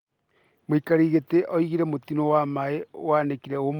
Mũikarĩri gĩtĩ augire mũtino wa maaĩ nĩ ũhanĩkire